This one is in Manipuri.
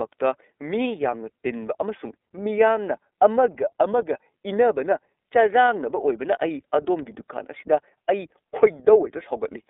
ꯄꯨꯝꯅꯃꯛꯇ ꯃꯤ ꯌꯥꯝꯅ ꯇꯤꯟꯕ ꯑꯃꯁꯨꯡ ꯃꯤꯌꯥꯝꯅ ꯑꯃꯒ-ꯑꯃꯒ ꯏꯟꯅꯕꯅ ꯆꯔꯥꯡꯅꯕ ꯑꯣꯏꯕꯅ ꯑꯩ ꯑꯗꯣꯝꯒꯤ ꯗꯨꯀꯥꯟ ꯑꯁꯤꯗ ꯑꯩ ꯈꯣꯏꯗꯧ ꯍꯦꯛꯇ ꯁꯥꯎꯒꯠꯂꯤ꯫